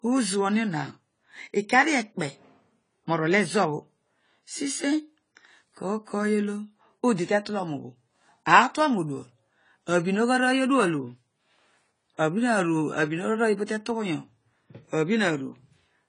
iizuan dio, ikario ekpe roorol ezobho siseh kooy olo oditetolon obho aatua reofual abhin arooy odual abhi arooy olo tetufhu yaro abhi aru.